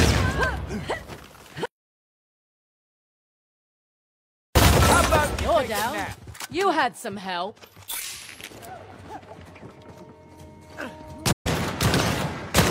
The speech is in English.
down. You had some help.